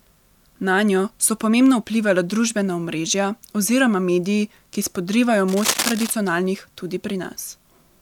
Nanjo so pomembno vplivala družbena omrežja oziroma mediji, ki spodrivajo moč tradicionalnih tudi pri nas.